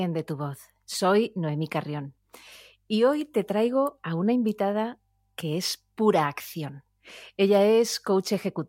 tu voz. Soy Noemí Carrión y hoy te traigo a una invitada que es pura acción. Ella es coach ejecutivo